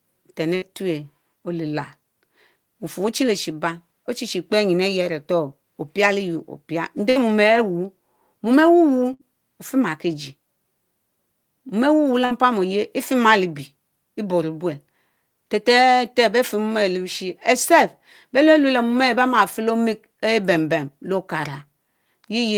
nten atueh ole laci bufurr buchile chi ban ochivkperr nyin ehh yehh aretor opiale eyupr opia nde mom awuu mom ehh wuwuu ofimaki ɛjiee, mom ahh wuwuu lee mpam oyehh ɛfimalebie eborr o buel tehh tehh tehh beeh fehr mom ehh cebishi except becue cue ceh mom ehh bemarr fehhr léé omeh ɛbembem léé okara yiyie